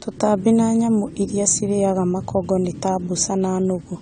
Tũtambi na nyamũ iria cirĩaga makongo ni ta mboca na nũgũ.